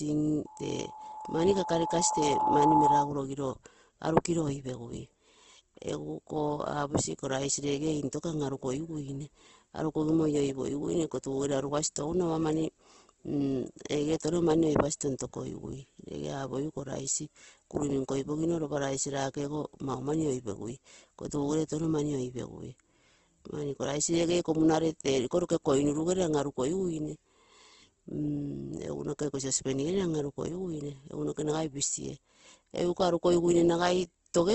tee maumani kakre kasi regui, arukiro oipegui. Egu ko arose rice intoko anekiro oipegui. Nne iko rice tuu gere arugasi touno ama isomugui, mani regere touno mani oipasi tontokokui, rege apogigui iko rice kuru minkopogino ropa rice nakego maumani oipegu, iko tuge touno mani oipegui mani iko rice rice reregere toe iko noke koi numgere an arukogiguine. Egu noke iko sauspan gere an amkogiguine, egu nokee nagai pisi gere, egu iko anikogiguine ragai